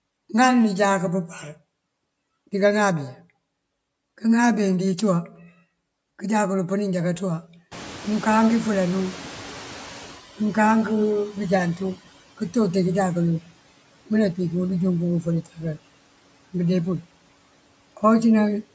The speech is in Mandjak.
Ŋal nënjáak pëmpar dí kaŋabe, kaŋabe ndí túwar, kënjá kël pëni jankee túwar mënkak ifarënu mënkank bënjant këntoti kënjá kël mëne pí púund júŋun ufëri takal nëndee pël. Oncí